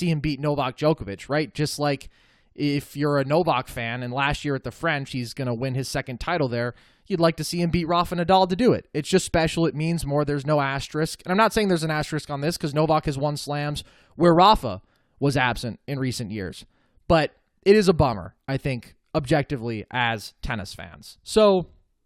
see him beat Novak Djokovic, right? Just like if you're a Novak fan and last year at the French, he's going to win his second title there. You'd like to see him beat Rafa Nadal to do it. It's just special. It means more. There's no asterisk. And I'm not saying there's an asterisk on this because Novak has won slams where Rafa was absent in recent years. But it is a bummer, I think, objectively, as tennis fans. So